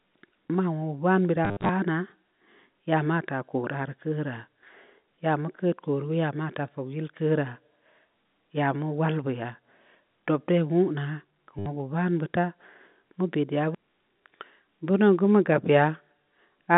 ma wogu van beura paa naa, ya mataa kora rii keuraa, ya mu keud kori geu, ya maa taa kora rii keuraa, ya mu wal beu ya, dob dai wuna. keu wogu van beud taa, mu bed ya beuno geu mu gabya, aah